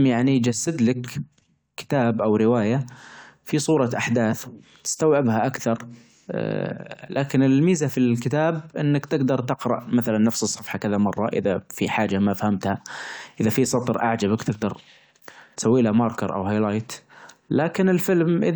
يعني يجسد لك كتاب أو رواية في صورة أحداث تستوعبها أكثر، آآ لكن الميزة في الكتاب أنك تجدر تقرأ مثلا نفس الصفحة كذا مرة إذا في حاجة ما فهمتها إذا في سطر أعجبك تجدر تسويله ماركر أو هايلايت، لكن الفيلم اذا